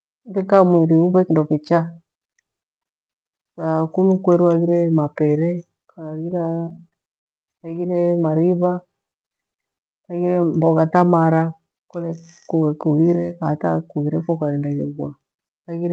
veka mwiri uve kindo kicha akumu kweru aghire mapere, aghire mariba, aghire mboga tamala kole kughire hata kughirifu kwenda kuigwa. Haghire